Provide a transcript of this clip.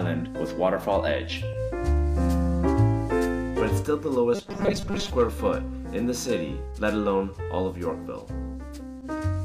island with waterfall edge. But it's still the lowest price per square foot in the city, let alone all of Yorkville.